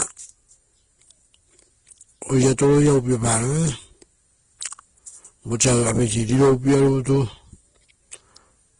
oirato ro ira upiaparovere vosa apeisi riro upia rutu